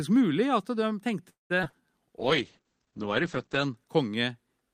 mulig at de tenkte Oi, nå er det født en konge